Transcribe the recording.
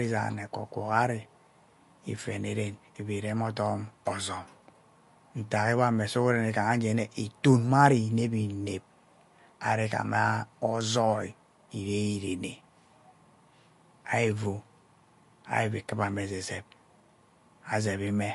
izii ano ekwu-kwu ari efene ren ivi rem odom ozom. Ntak ewame sughurehen ighaha njee nea iton mari inep-inep ari ighama ozoi irenerenah ari ivaa, ari kufama eazee-zep, azep-vii-me